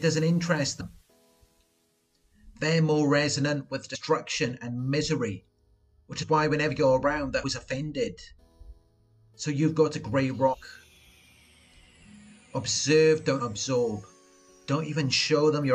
doesn't interest them. They're more resonant with destruction and misery, which is why whenever you're around, they're always offended. So you've got a grey rock. Observe, don't absorb. Don't even show them your